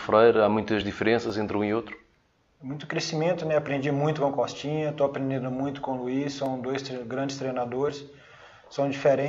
Freire, há muitas diferenças entre um e outro? Muito crescimento, né? aprendi muito com Costinha, estou aprendendo muito com o Luís, são dois tre grandes treinadores, são diferentes,